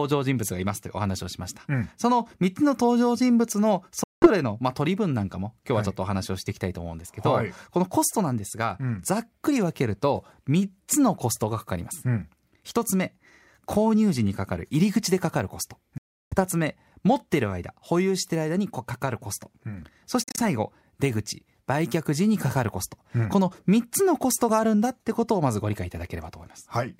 場人物がいますというお話をしました。うん、その3つの登場人物のそれの、まあ、取り分なんかも今日はちょっとお話をしていきたいと思うんですけど、はい、このコストなんですが、うん、ざっくり分けると3つのコストがかかります。うん、1つ目、購入時にかかる入り口でかかるコスト。う2つ目、持ってる間、保有してる間にかかるコスト。そして最後、出口。売却時にかかるコスト、この3つのコストがあるんだってことをまずご理解いただければと思います。はい。